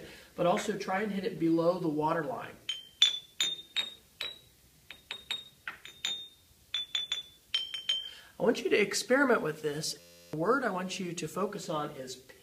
but also try and hit it below the water line. I want you to experiment with this, word I want you to focus on is